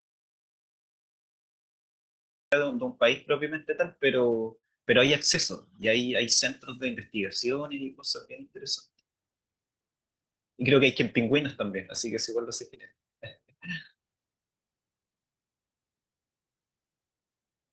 sea de un, de un país propiamente tal, pero, pero hay acceso y hay, hay centros de investigación y cosas bien interesantes. Y creo que hay que en pingüinos también, así que es igual lo sé.